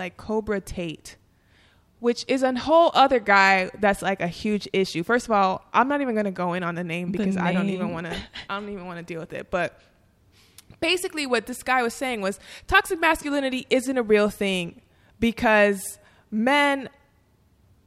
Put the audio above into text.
like Cobra Tate, which is a whole other guy that's like a huge issue. First of all, I'm not even gonna go in on the name because the name. I don't even wanna I don't even wanna deal with it. But basically what this guy was saying was toxic masculinity isn't a real thing because men